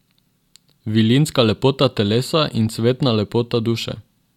Vilinska lepota telesa in cvetna lepota duše.